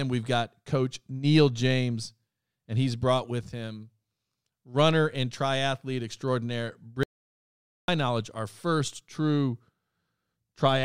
we've got coach Neil James, and he's brought with him runner and triathlete extraordinaire Brittany my knowledge, our first true